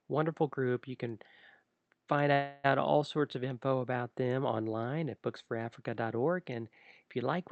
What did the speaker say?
Wonderful group. You can find out all sorts of info about them online at booksforafrica.org. And if you like